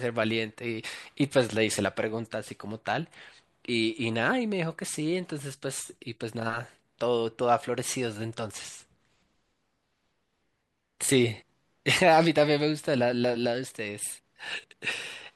ser valiente y, y pues le hice la pregunta así como tal y, y nada, y me dijo que sí, entonces pues, y pues nada, todo, todo ha florecido desde entonces. Sí, a mí también me gusta la, la, la de ustedes.